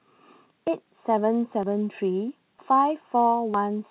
eight seven seven three five four one